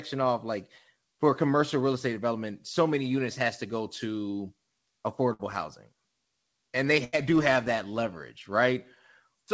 off like for commercial real estate development, so many units has to go to affordable housing, and they ha- do have that leverage, right?